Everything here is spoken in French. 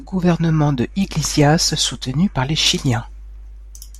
gouvernement de Iglesias soutenu par les chiliens.